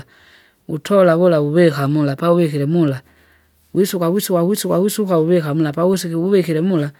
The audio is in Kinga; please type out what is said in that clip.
vutola vula vuvika mula pauvikire mula, wisuka wisuka wisuka wisuka uvika mula pavusiki vuvikire mula